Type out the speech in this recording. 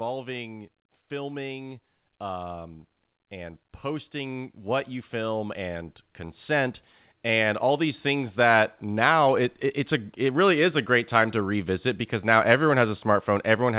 involving um, and posting what you film and consent and all these things that now it, it, it's a it really is a great time to revisit because now everyone has a smartphone, everyone